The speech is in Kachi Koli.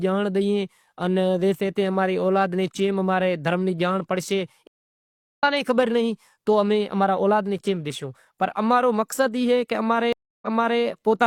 بھنڑاویس تو تاں رو